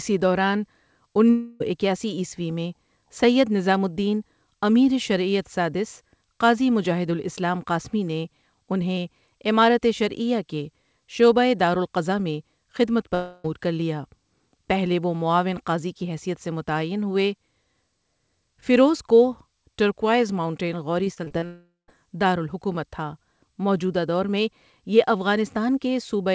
اسی دوران اُنیس سواکیاسی عیسوی میں سید نظام الدین امیر شریعت سادسؒ، قاضی مجاہد الاسلام قاسمی نے انہیں امارت شرعیہ کے شعبہ دار القضاء میں خدمت پر مامور کر لیا، پہلے وہ معاون قاضی کی حیثیت سے متعین ہوئے، فیروزکوہ تُرقوایزماونتین غوری سلطنت دار الحکومت تھا موجودہ دور میں یہ افغانستان کے صوبہ